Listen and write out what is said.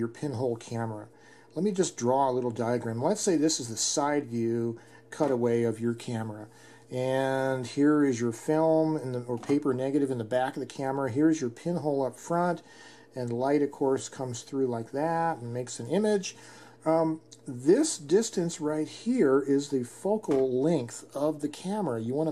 your pinhole camera, let me just draw a little diagram. Let's say this is the side view cutaway of your camera. And here is your film the, or paper negative in the back of the camera. Here's your pinhole up front. And light, of course, comes through like that and makes an image. Um, this distance right here is the focal length of the camera. You want to